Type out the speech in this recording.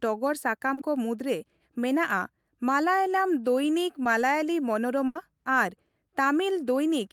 ᱰᱚᱜᱚᱨ ᱥᱟᱠᱟᱢ ᱠᱚ ᱢᱩᱫᱽᱨᱮ ᱢᱮᱱᱟᱜᱼᱟ ᱢᱟᱞᱟᱭᱟᱞᱟᱢ ᱫᱚᱭᱱᱤᱠ ᱢᱟᱞᱭᱟᱞᱤ ᱢᱚᱱᱳᱨᱚᱢᱟ ᱟᱨ ᱛᱟᱢᱤᱞ ᱫᱚᱭᱱᱤᱠ